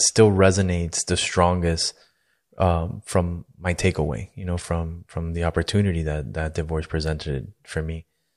still resonates the strongest um, from my takeaway, you know, from from the opportunity that that divorce presented for me.